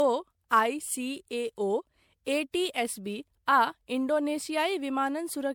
ओ ICAO, ATSB आ इंडोनेशियाई विमानन सुरक्षा